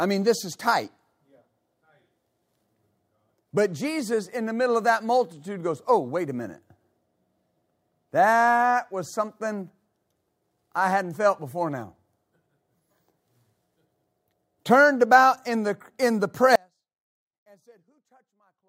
I mean, this is tight. But Jesus, in the middle of that multitude, goes, Oh, wait a minute. That was something I hadn't felt before now. Turned about in the, in the press